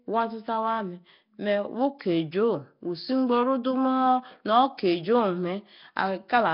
waa' tse-tsa wa mme' wu kejieun wusi igboru dimoor nor kejieun mme kazi